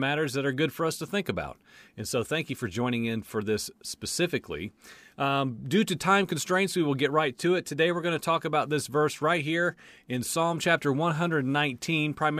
matters that are good for us to think about. And so, thank you for joining in for this specifically. Um, due to time constraints, we will get right to it. Today, we're going to talk about this verse right here in Psalm chapter 119, primarily